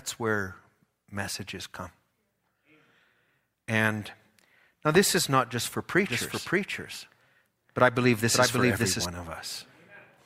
that's where messages come. And now, this is not just for preachers, but I believe this is for every one of us.